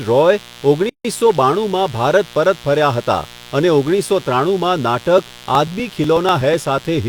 રોય ઓગણીસો બાણુંમાં ભારત પરત ફર્યા હતા અને ઓગણીસો ત્રાણુમાં નાટક 'આદમી ખિલોના હૈ' સાથે